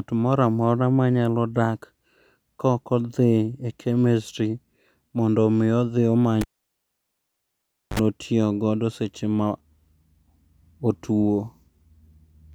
moramora kok odhi e chemistry mondo mi odhi omany tiyo godo eseche ma otuo.